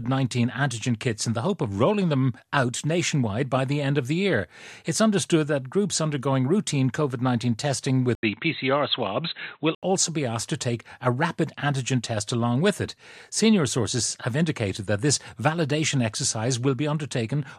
19 antigen kits in the hope of rolling them out nationwide by the end of the year. It's understood that groups undergoing routine COVID 19 testing with the PCR swabs will also be asked to take a rapid antigen test along with it. Senior sources have indicated that this validation exercise will be undertaken